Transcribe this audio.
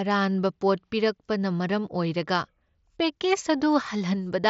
ꯑꯔꯥꯟꯕ ꯄꯣꯠ ꯄꯤꯔꯛꯄꯅ ꯃꯔꯝ ꯑꯣꯏꯔꯒ ꯄꯦꯛꯀꯦꯖ ꯑꯗꯨ ꯍꯜꯍꯟꯕꯗ